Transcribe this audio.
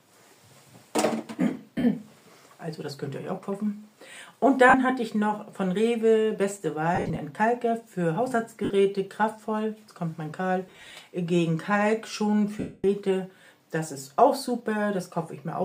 Also das könnt ihr euch auch kaufen. Und dann hatte ich noch von Rewe Beste Wahl den Entkalker für Haushaltsgeräte, kraftvoll, jetzt kommt mein Karl, gegen Kalk, schon für Geräte. Das ist auch super, das kaufe ich mir